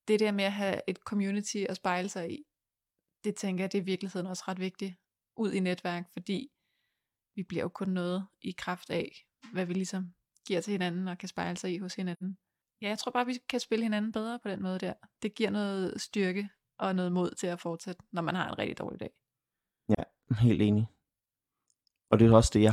det der med at have et community at spejle sig i, det tænker jeg, det er i virkeligheden også ret vigtigt ud i netværk, fordi vi bliver jo kun noget i kraft af, hvad vi ligesom giver til hinanden og kan spejle sig i hos hinanden. Ja, jeg tror bare, vi kan spille hinanden bedre på den måde der. Det giver noget styrke og noget mod til at fortsætte, når man har en rigtig dårlig dag. Ja, helt enig. Og det er også det, jeg